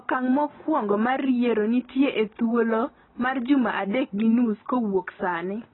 okang' mokwongo mar yiero nitie e thuolo mar juma adek gi nus kowuok sani.